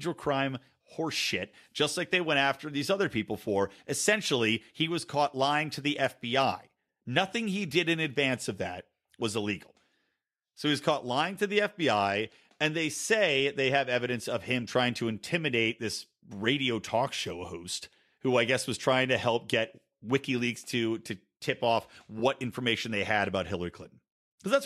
crime horseshit, just like they went after these other people for. Essentially, he was caught lying to the FBI. Nothing he did in advance of that was illegal. So he's caught lying to the FBI, and they say they have evidence of him trying to intimidate this radio talk show host, who I guess was trying to help get WikiLeaks to to tip off what information they had about Hillary Clinton. Because that's